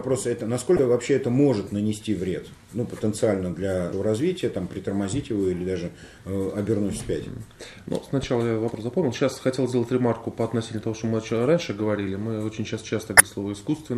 вопроса – это насколько вообще это может нанести вред, ну, потенциально для развития, там, притормозить его или даже э, обернуть вспять? Ну, сначала я вопрос запомнил. Сейчас хотел сделать ремарку по относительно того, что мы раньше говорили. Мы очень часто, часто говорили слово «искусственное».